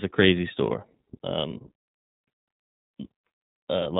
a crazy store. Um, a